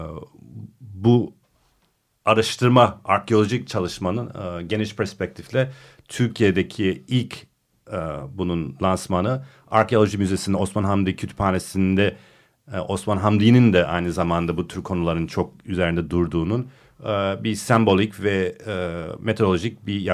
bu araştırma, arkeolojik çalışmanın e, geniş perspektifle Türkiye'deki ilk e, bunun lansmanı Arkeoloji Müzesi'nin Osman Hamdi Kütüphanesi'nde e, Osman Hamdi'nin de aynı zamanda bu tür konuların çok üzerinde durduğunun bir sembolik ve e, bir